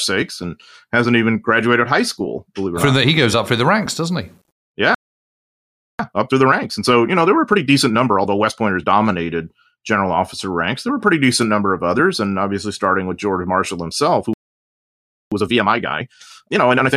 sakes, and hasn't even graduated high school. Believe it or not, the, he goes up through the ranks, doesn't he? Yeah, up through the ranks, and so you know there were a pretty decent number, although West Pointers dominated general officer ranks. There were a pretty decent number of others, and obviously starting with George Marshall himself, who was a VMI guy, you know, and, and I think